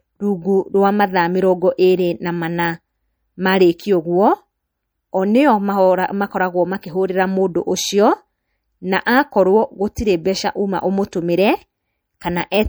rungu rwa mathaa mĩrongo ĩrĩ na mana. Marĩkia ũguo o nĩ o makoragwo makĩhũrĩra mũndũ ũcio na akorwo gũtirĩ mbeca uma ũmũtũmĩre kana